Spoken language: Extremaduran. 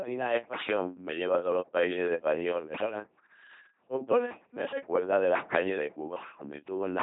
latina es passión. Me lleva a tolos paísis de pallí hormi sonan. Un ponel, me recuerda delas callis de Cuba, ondi tuvun